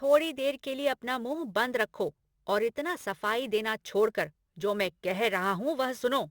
थोड़ी देर के लिए अपना मुँह बंद रखो और इतना सफाई देना छोड़ कर जो मैं कहा रहा हूँ, वह सुनो।